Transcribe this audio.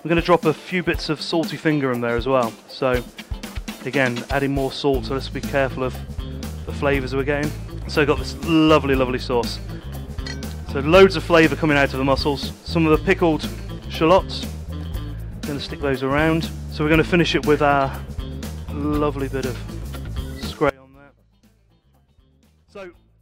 going to drop a few bits of salty finger in there as well. So again, adding more salt, so let's be careful of the flavours we're getting. So I've got this lovely, lovely sauce. So loads of flavour coming out of the mussels. Some of the pickled shallots. Gonna stick those around. So we're gonna finish it with our lovely bit of skrei